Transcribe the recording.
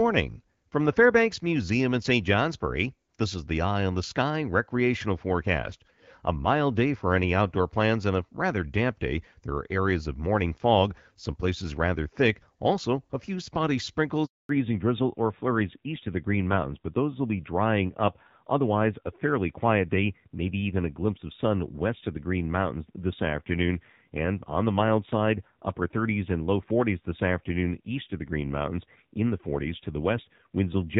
morning. From the Fairbanks Museum in St. Johnsbury, this is the Eye on the Sky recreational forecast. A mild day for any outdoor plans and a rather damp day. There are areas of morning fog, some places rather thick, also, a few spotty sprinkles, freezing drizzle, or flurries east of the Green Mountains, but those will be drying up. Otherwise, a fairly quiet day, maybe even a glimpse of sun west of the Green Mountains this afternoon. And on the mild side, upper 30s and low 40s this afternoon east of the Green Mountains. In the 40s to the west, winds will